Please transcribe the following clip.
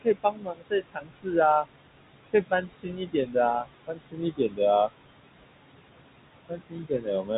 可以帮忙，可以尝试啊，可以搬轻一点的啊，搬轻一点的啊，搬轻一点的有没